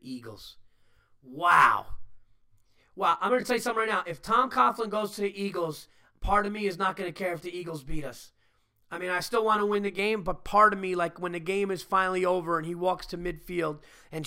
Eagles. Wow. Wow. I'm going to tell you something right now. If Tom Coughlin goes to the Eagles, part of me is not going to care if the Eagles beat us. I mean, I still want to win the game, but part of me, like when the game is finally over and he walks to midfield and